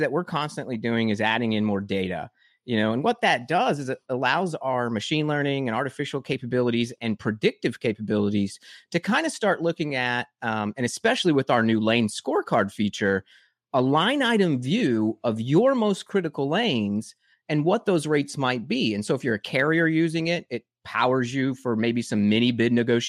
that we're constantly doing is adding in more data you know and what that does is it allows our machine learning and artificial capabilities and predictive capabilities to kind of start looking at um, and especially with our new lane scorecard feature a line item view of your most critical lanes and what those rates might be and so if you're a carrier using it it powers you for maybe some mini bid negotiations